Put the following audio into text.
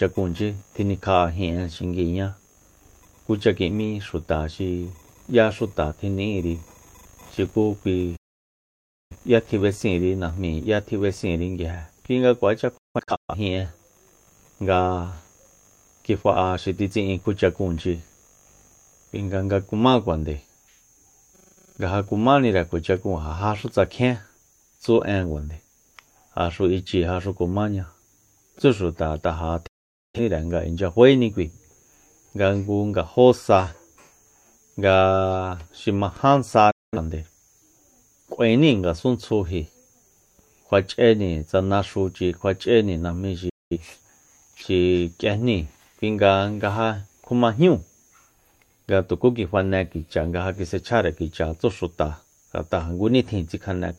kjuachakun tjinkja'a jín'e xinguiñá kucha ki'mí xuta xi yá xuta tjini'íri xuku kui 'ya tjib'esinri nguije kui nga kuacha tjinikja'a jin'e nga kifa'a xi tji tsi'in kjua chakúunchi kuinga nga kumákuande nga ja kumanire kjua chakun ja jáxu tsakjien tsú én kuajande ja xu ichi ja xu kumaña tsú xuta ngat'a jaxu tjinguníre nga icha faéni kui nga ngu nga jo sa ngaa xi ma ján sanikuande k'uaeni ngasuntsjuji kjua ch'eni tsa naxuchi kjuach'eni najmí xi kik'ejni kuinga nga ja kjumajñúu nga tuku kifane kichi nga ja kis'echjare kicha tsú xuta ngu nitjin tsikjane